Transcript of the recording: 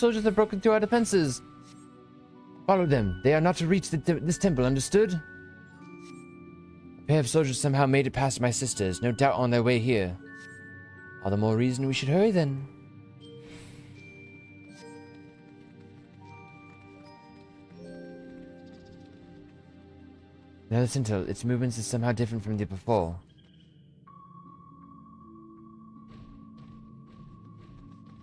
soldiers have broken through our defenses. Follow them. They are not to reach this temple, understood? A pair of soldiers somehow made it past my sisters, no doubt on their way here. All the more reason we should hurry then. Now listen to its movements is somehow different from the before.